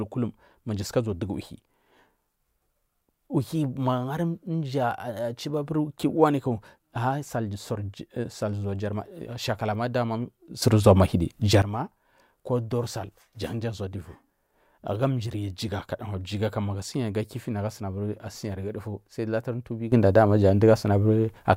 ma mji suka aguwa ndugu uhuwi magu angari ukigu waniku sal zna jarma dun gaɗubac jama jagu sir gna zal maja aga kifi jan dugu anu aburi nagu abur nagu asiyari nɗufu